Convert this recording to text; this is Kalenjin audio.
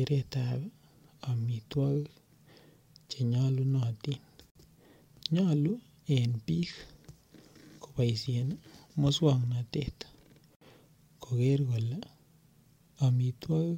keretab omitwogik chenyolunotin, nyolu en bik koboishen muswoknotet koker kole omitwogik